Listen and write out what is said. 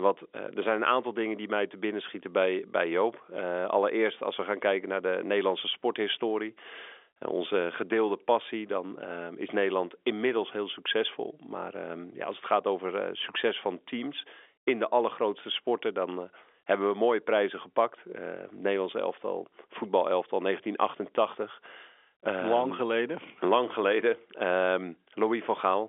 wat, er zijn een aantal dingen die mij te binnen schieten bij, bij Joop. allereerst, als we gaan kijken naar de Nederlandse sporthistorie. onze gedeelde passie, dan is Nederland inmiddels heel succesvol. Maar ehm, ja, als het gaat over succes van teams, in de allergrootste sporten, dan eh, hebben we mooie prijzen gepakt. Eh, Nederlands elftal, voetbalelftal 1988. Ehm, lang geleden. Lang geleden. Ehm, Louis van Gaal